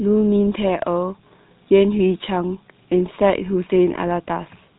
Lu Ming Teh Earl Yan Hui Chang and Syed Hussein Alatas